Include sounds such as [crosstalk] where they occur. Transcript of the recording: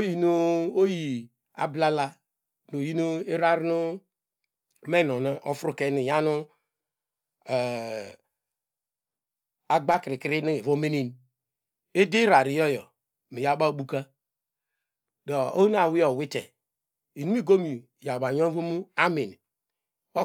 oyi mi ablala do oyin arar me nyone ofruke donu inyan [hesitation] agbakirikri enu evo menen idirararyo muyabaw buken do oho nu awiye owite inungo mi yabaw nyom ivon amin